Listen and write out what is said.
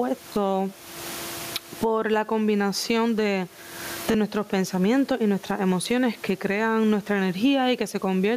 compuesto por la combinación de, nuestros pensamientos y nuestras emociones que crean nuestra energía y que se convierte